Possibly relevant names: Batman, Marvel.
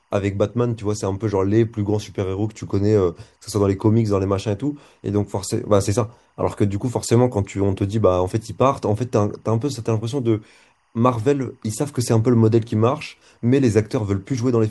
avec Batman, tu vois, c'est un peu genre les plus grands super-héros que tu connais, euh, que ce soit dans les comics, dans les machins et tout. Et donc, forcément, bah, c'est ça. Alors que du coup, forcément, quand tu, on te dit, bah, en fait, ils partent, en fait, t'as un t'as un peu cette impression Marvel, ils savent que c'est un peu le modèle qui marche, mais les acteurs veulent plus jouer dans les